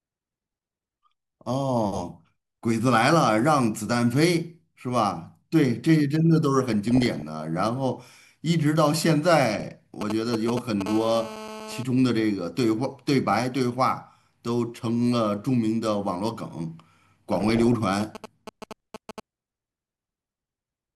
哦，《鬼子来了》让子弹飞是吧？对，这些真的都是很经典的。然后一直到现在，我觉得有很多其中的这个对话、对白、对话都成了著名的网络梗，广为流传。